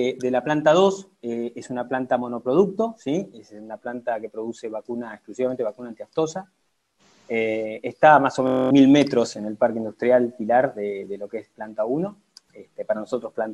la planta 2, eh, es una planta monoproducto, es una planta que produce vacuna, exclusivamente vacuna antiaftosa. Eh, está a más o mil metros en el parque industrial Pilar de, lo que es planta 1, este, para nosotros planta